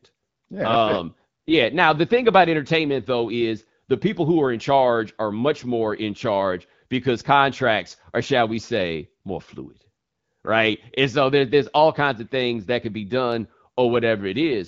Yeah. Um, yeah. Now, the thing about entertainment, though, is the people who are in charge are much more in charge because contracts are, shall we say, more fluid right? And so there's there's all kinds of things that could be done or whatever it is.